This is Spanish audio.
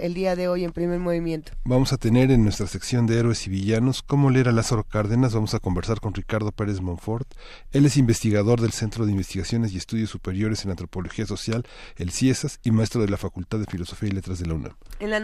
el día de hoy en primer movimiento? Vamos a tener en nuestra sección de héroes y villanos cómo leer a Lázaro Cárdenas. Vamos a conversar con Ricardo Pérez Monfort. Él es investigador del Centro de Investigaciones y Estudios Superiores en Antropología Social, el CIESAS, y maestro de la Facultad de Filosofía y Letras de la UNAM. En la